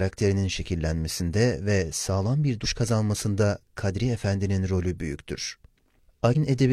karakterinin şekillenmesinde ve sağlam bir kazanmasında Kadri Efendi'nin rolü büyüktür. Akif'in edebiyata